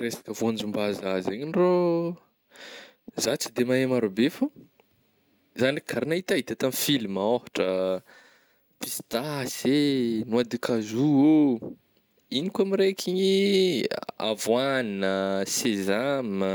resaka voanjom-bazaha zegny ndro, zah tsy de mahay maro be fô zah ndraiky ka raha nahitahita tamin'ny filma ôhatra pistasy eh, noix de cajou ô, ino ko mo raiky igny eh a-avoignigna, sesame